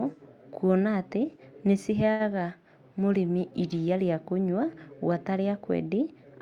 kuona atĩ nĩ ciheyaga mũrĩmi iria rĩa kũnywa, gwata rĩa kwendia